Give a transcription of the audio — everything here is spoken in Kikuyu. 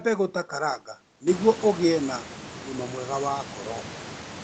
mbegũ ta karanga nĩguo ũgĩe na ũgima mwega wa ngoro.